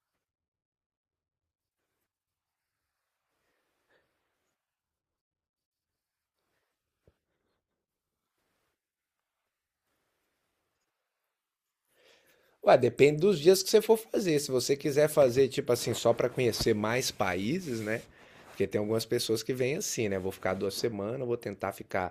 Ué, depende dos dias que você for fazer. Se você quiser fazer, tipo assim, só para conhecer mais países, né? Porque tem algumas pessoas que vêm assim, né? Vou ficar duas semanas, vou tentar ficar